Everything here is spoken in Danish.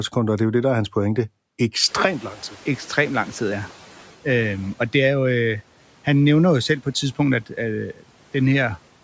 sekunder, og det er jo det, der er hans pointe. Ekstremt lang tid. Ekstremt lang tid, ja. Øhm, og det er jo... Øh, han nævner jo selv på et tidspunkt, at, at øh, den her